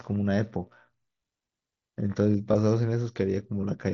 como una época. Entonces, basados en eso, quería como la caída